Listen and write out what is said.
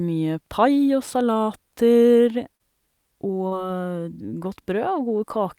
mye pai og salater og godt brød og gode